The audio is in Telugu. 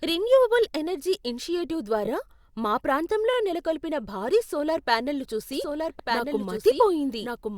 రిన్యూవబుల్ ఎనర్జీ ఇనిషియేటివ్ ద్వారా మా ప్రాంతంలో నెలకొల్పిన భారీ సోలార్ ప్యానెళ్లు చూసి నాకు మతిపోయింది.